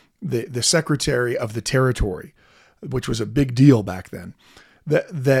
the, the secretary of the territory, which was a big deal back then. That that